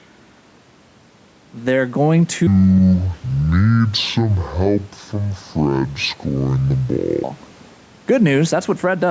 They're going to need some help from Fred scoring the ball. Good news, that's what Fred